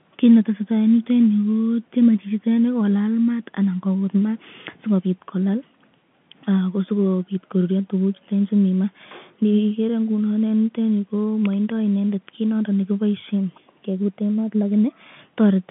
Kit netesetai eng yutenyu ko tyeme chichiteni kolal maat anan kokut maat sikopot kolal ,sikopit koruryo tukuchutenchu mi maa, igere ingunon eng yuten yu maindo inendet kit nondon nekiboisyen kekuten maat, lakini toreti